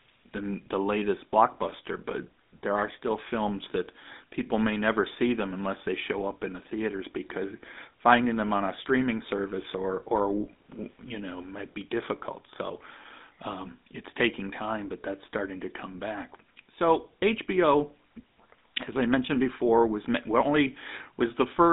the, the latest blockbuster, but there are still films that people may never see them unless they show up in the theaters because finding them on a streaming service or or you know might be difficult. So um, it's taking time, but that's starting to come back. So HBO, as I mentioned before, was well, only was the first